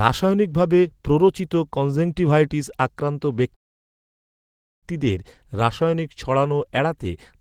রাসায়নিক ভাবে প্ররোচিত কনজেংটিভাইটিস আক্রান্ত ব্যক্তিদের, রাসায়নিক ছড়ানো এড়াতে